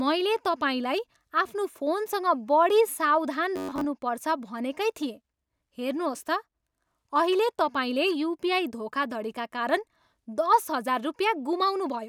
मैले तपाईँलाई आफ्नो फोनसँग बढी सावधान रहनुपर्छ भनेकै थिएँ। हेर्नुहोस् त, अहिले तपाईँले युपिआई धोखाधडीका कारण दस हजार रुपियाँ गुमाउनुभयो।